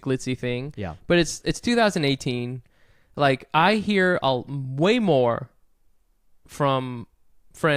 glitzy thing. Yeah. But it's it's 2018. Like I hear a way more from friends